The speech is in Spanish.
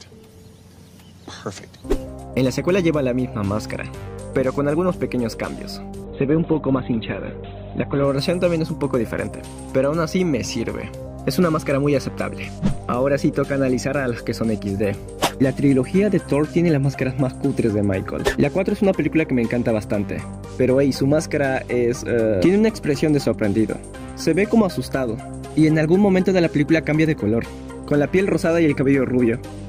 En la secuela lleva la misma máscara, pero con algunos pequeños cambios. Se ve un poco más hinchada. La coloración también es un poco diferente, pero aún así me sirve. Es una máscara muy aceptable. Ahora sí toca analizar a las que son XD. La trilogía de Thor tiene las máscaras más cutres de Michael. La 4 es una película que me encanta bastante, pero hey, su máscara es... Eh, tiene una expresión de sorprendido. Se ve como asustado, y en algún momento de la película cambia de color, con la piel rosada y el cabello rubio.